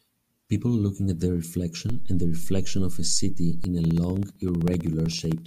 People looking at their reflection and the reflection of a city in a long irregular shaped